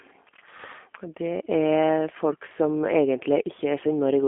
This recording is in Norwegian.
Og det er folk som egentlig ikke er så innmari